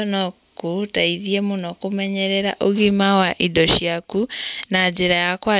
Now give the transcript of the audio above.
no gũgũteithie mũno kũmenyerera ũgima wa indo ciaku. Na njĩra ya